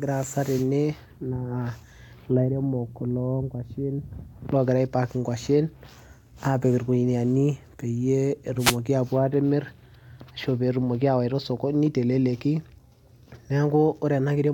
nagira aasa tene naa ilairemok lonkuashen logira ae pack inkuashen apik irkuniani peyie etumoki apuo atimirr ashu petumoki awaita osokoni teleleki neeku ore ena kiremore